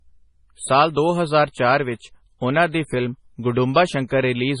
ਸਾਲ ਦੋ ਹਜ਼ਾਰ ਚਾਰ ਵਿੱਚ ਉਹਨਾਂ ਦੀ ਫਿਲਮ 'ਗੁਡੁੰਬਾ ਸ਼ੰਕਰ' ਰਿਲੀਜ਼